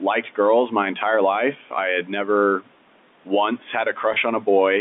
liked girls my entire life. I had never once had a crush on a boy,